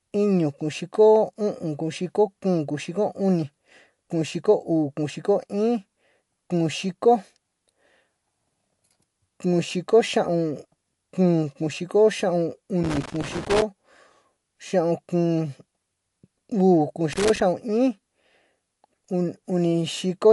xíau, kuu xíko xíau i, kuu xíko xíau uu, kuu xíko xíau uní, uni xíko